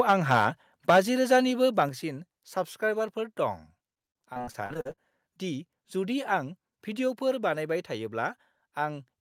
आंहा 50,000 निबो बांसिन साबस्क्राइबारफोर दं। आं सानो दि जुदि आं भिडिअ'फोर बानायबाय थायोब्ला, आं